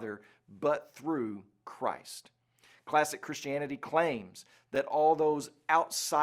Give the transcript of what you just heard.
but through Christ. Classic Christianity claims that all those outside